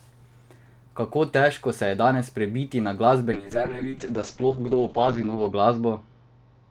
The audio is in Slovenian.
Kako težko se je danes prebiti na glasbeni zemljevid, da sploh kdo opazi novo glasbo?